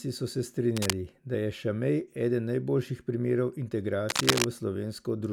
so se strinjali, da je Šamej eden najboljših primerov integracije v slovensko